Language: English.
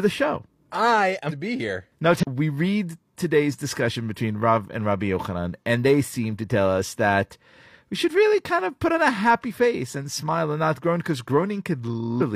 the show. I am to be here. Now we read today's discussion between Rav and Rabbi Yochanan, and they seem to tell us that we should really kind of put on a happy face and smile and not groan because groaning could literally